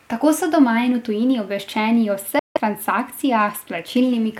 Tako so doma in v tujini obveščeni o vseh transakcijah s plačilnimi